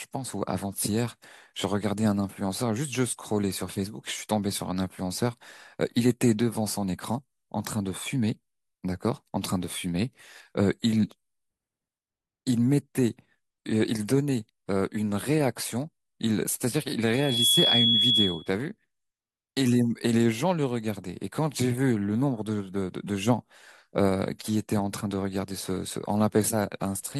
je pense, ou avant-hier, je regardais un influenceur. Juste, je scrollais sur Facebook, je suis tombé sur un influenceur. Euh, il était devant son écran, en train de fumer, d'accord? En train de fumer. Euh, il il mettait, euh, il donnait euh, une réaction, il, c'est-à-dire qu'il réagissait à une vidéo, t'as vu? Et les, et les gens le regardaient. Et quand j'ai vu le nombre de, de, de- de gens euh, qui étaient en train de regarder ce, ce- on appelle ça un stream,